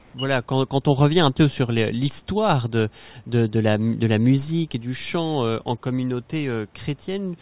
voilà quand, quand on revient un peu sur l'histoire de, de, de la de la musique et du chant euh, en communauté chrétienne,